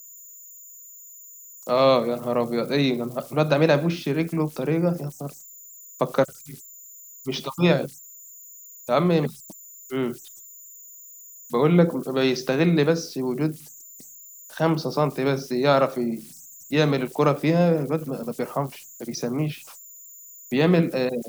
اه يا نهار ابيض اي يا نهار الواد ده عاملها بوش رجله بطريقه يا نهار فكرت مش طبيعي يا عم مم. بقول لك بيستغل بس وجود خمسة سنتي بس يعرف ي- يعمل الكرة فيها الواد ما ما بيرحمش ما بيسميش بيعمل آه،